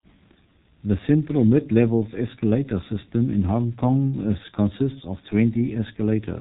The Central-Midlevels escalator system in Hong Kong consists of twenty escalators.